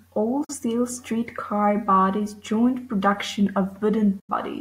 all-steel streetcar bodies joined production of wooden bodies.